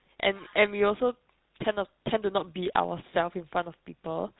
and and we also tend of tend to not be yourself in front of people